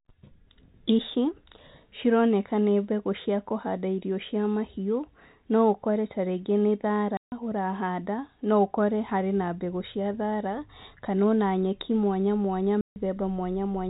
Ici cironeka nĩ mbegũ cia kũhanda irio cia mahiũ, no ũkore ta rĩngĩ nĩ thara ũrahanda no ũkore hena mbegũ cia thara kana ona nyeki mwanya mwanya, mĩthemba mwanya mwanya